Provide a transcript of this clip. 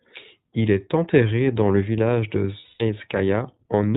Il est enterré dans le village de Zmeïskaïa, en